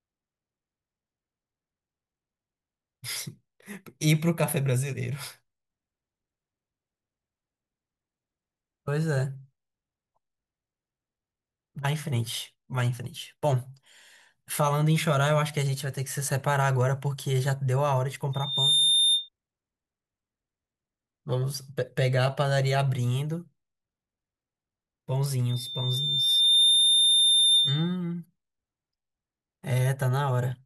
E pro café brasileiro. Pois é. Vai em frente, vai em frente. Bom, falando em chorar, eu acho que a gente vai ter que se separar agora porque já deu a hora de comprar pão, né? Vamos pe- pegar a padaria abrindo. Pãozinhos, pãozinhos. Hum, é, tá na hora.